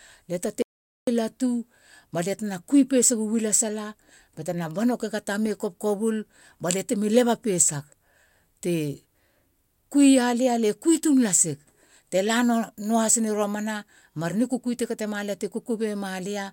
lia tatei gi latu balia tena kui pesa gawelasala. ba lia tena banoko ga tama kobkobul ti mi leba pesa ti kuia lia lie kui tun lasi. te lanua hasini romana ni kukui manasa ti kukubei ma lia.